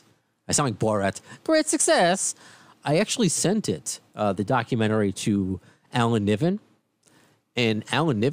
I sound like Borat. Great success. I actually sent it, uh, the documentary, to Alan Niven, and Alan